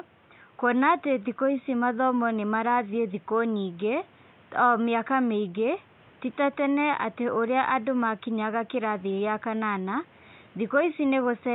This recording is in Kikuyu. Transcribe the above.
kuona atĩ thikũ ici mathomo nĩmarathiĩ thikũ nyingĩ, mĩaka mĩingĩ, ti ta tene atĩ ũrĩa andũ makinyaga kĩrathi gĩa kanana, thikũ ici